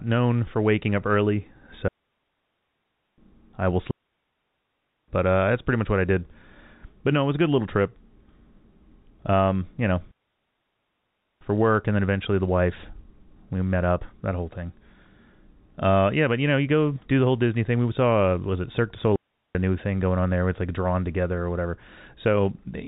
known for waking up early, so I will sleep But uh, that's pretty much what I did. But no, it was a good little trip. Um, you know, for work, and then eventually the wife. We met up. That whole thing. Uh, yeah, but you know, you go do the whole Disney thing. We saw, uh, was it Cirque du Soleil? a new thing going on there where it's like drawn together or whatever. So